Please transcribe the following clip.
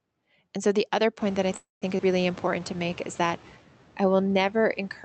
And so, the other point that I think is really important to make is that I will never encourage